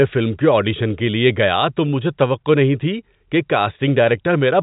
film کے audition کے لیے گیا تو مجھے توقع نہیں تھی کہ کاسٹنگ ڈائریکٹر میرا